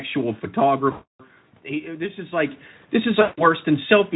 actual photographer this is like this is like worse than selfies.